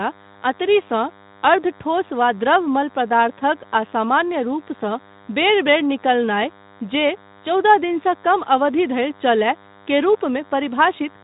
अन्तरीसँ अर्धठोस वा द्रव मल पदार्थक असामान्य रूपसँ बेर बेर निकलनाय, जे चौदह दिनसँ कम अवधि धरि चलय, के रूपमे परिभाषित